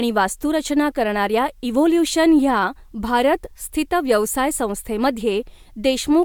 आणि वास्तूरचना करणाऱ्या इव्होल्यूशन ह्या भारतस्थित व्यवसाय संस्थेमध्ये देशमुख